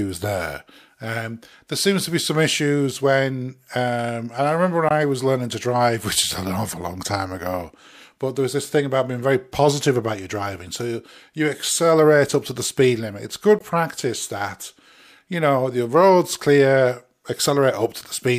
there. Um, there seems to be some issues when, um, and I remember when I was learning to drive, which is an awful long time ago, but there was this thing about being very positive about your driving. So you, you accelerate up to the speed limit. It's good practice that, you know, the road's clear, accelerate up to the speed